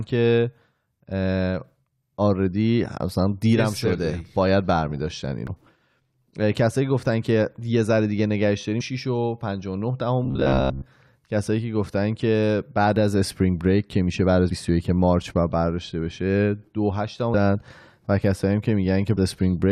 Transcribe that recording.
که آردی مثلا دیرم شده باید برمی داشتن اینا رو کسایی گفتن که یه ذره دیگه نگهش داریم 6 و 59 دهم بودن کسایی که گفتن که بعد از اسپرینگ بریک که میشه بعد از 21 مارچ و برداشته بشه دو هشتم بودن و کسایی هم که میگن که اسپرینگ